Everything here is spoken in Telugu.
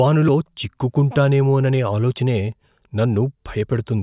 తుఫానులో చిక్కుకుంటానేమోననే ఆలోచనే నన్ను భయపెడుతుంది.